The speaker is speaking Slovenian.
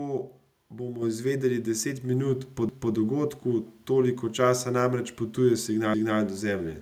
bo, bomo izvedeli deset minut po dogodku, toliko časa namreč potuje signal do Zemlje.